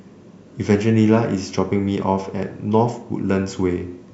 Evangelina is dropping me off at North Woodlands Way